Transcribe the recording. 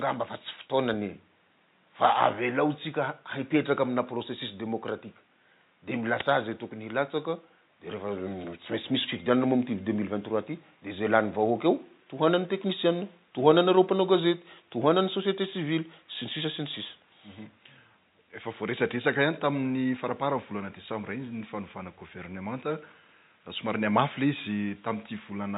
fa tsy fotoonany e fa avelao tsika hipetraka amina procesus demokratike de milasa zay tokony hilatsaka de reefa tsy maintsy misy fividianana mo mty vy 3 ty de zey lany vaoak eo tohanan'ny teknicien tohanan'ropinao gazety tohoanan'ny société civil s ny sisa s n sistaraparavolanadeembraizy ny fanovana gouvernemant Ah, somariny amaf le iz tamty